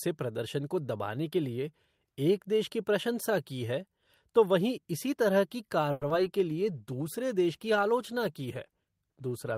से प्रदर्शन को दबाने के लिए एक देश की प्रशंसा की है, तो वहीं इसी तरह की कार्रवाई के लिए दूसरे देश की आलोचना की है। दूसरा